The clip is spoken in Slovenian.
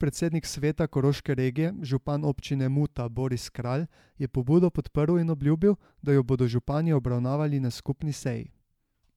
predsednik sveta koroške regije, župan Občine Muta Boris Kralj, je pobudo podprl in obljubil, da jo bodo župani obravnavali na skupni seji.